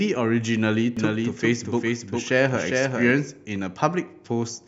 originally took to Facebook to share her experience in a public post